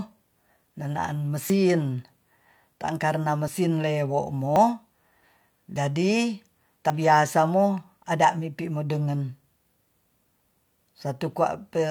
nanaan mesintaangkarna mesinle wo'mo jadi tabiasa mo ada mipi modenggen satukwa